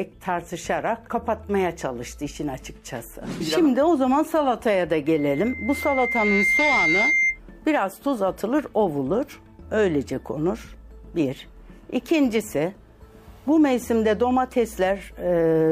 tartışarak kapatmaya çalıştı işin açıkçası. Şimdi o zaman salataya da gelelim. Bu salatanın soğanı biraz tuz atılır, ovulur. Öylece konur. Bir. İkincisi bu mevsimde domatesler e,